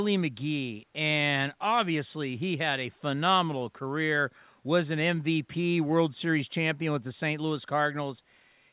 Willie McGee, and obviously he had a phenomenal career, was an MVP, World Series champion with the St. Louis Cardinals.